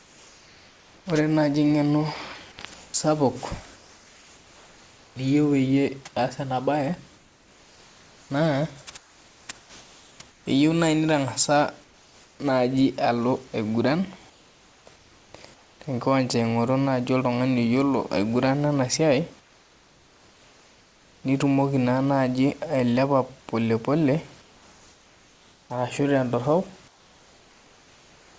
Ore naaji eng'eno sapuk niyieu peyie iyas ena mbae naa keyieu naa nitang'asa naaji aloo aiguran te nkiwunja aing'oru naaji oltung'ani oyiolo aigurana enasiai naitumoki naa nanji ailepa polepole arashu tedorop